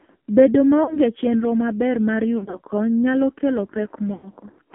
Bedo maonge chenro maber mar yudo kony nyalo kelo pek moko.